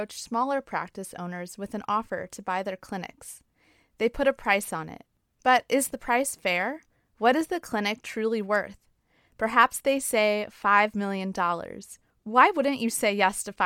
smaller practice owners with an offer to buy their clinics. They put a price on it. But is the price fair? What is the clinic truly worth? Perhaps they say $5 million. Why wouldn't you say yes to